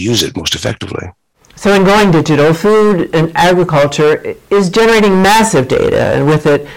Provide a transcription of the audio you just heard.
use it most effectively. So, in going digital, food and agriculture is generating massive data and with it,